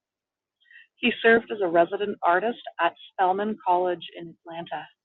He served as a resident artist at Spelman College in Atlanta.